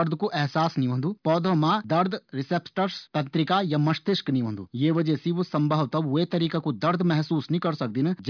दर्द कू एहसास नी होंदु। पौधों मा दर्द रिसेप्टर्स या तंत्रिका या मस्तिष्क नी होंदु। ये वजह से वू संभवतः वै तरीका कू दर्द महसूस नी कर सकदिन